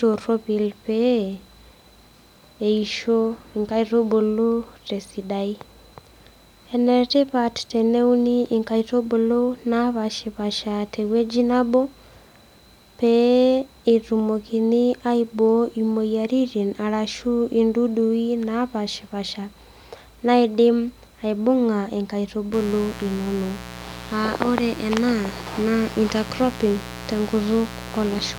keitobir pee, eisho inkaitubulu tesidai. Enetipat teneuni inkaitubulu napaashipaasha tewueji nebo pee etumokini aiboo imueyiaritin arashu in'dudui napaashipaasha, naidim aibung'a inkaitubulu inonok. Aah oore eena naa intercropping tenkutuk olashumba.